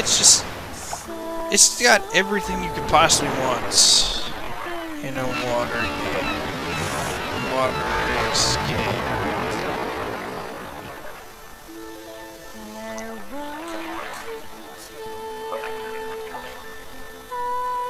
It's just... It's got everything you could possibly want in a water game. Water-based game.